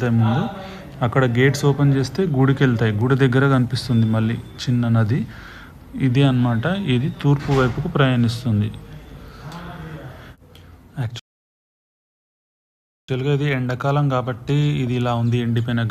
వెళ్తాయి ముందు అక్కడ గేట్స్ ఓపెన్ చేస్తే గుడికి వెళ్తాయి గుడి దగ్గర కనిపిస్తుంది మళ్ళీ చిన్న నది ఇది అనమాట ఇది తూర్పు వైపుకు ప్రయాణిస్తుంది యాక్చువల్గా ఇది ఎండాకాలం కాబట్టి ఇది ఇలా ఉంది ఎండిపోయిన